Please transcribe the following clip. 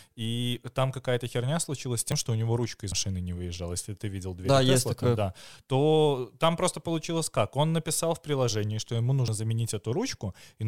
и там какая-то херня случилась с тем, что у него ручка из машины не выезжала, если ты видел дверь да, Tesla, есть такое. да, то там просто получилось как? Он написал в приложении, что ему нужно заменить эту ручку, и